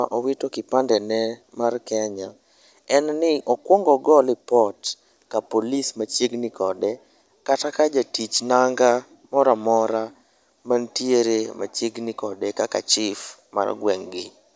owito kipandene mar Kenya en ni okwongo ogo ripot ka polis machiegni kode, kata ka jatich nanga mora mora manitiere machiegni kode kaka chief mar gweng'gi.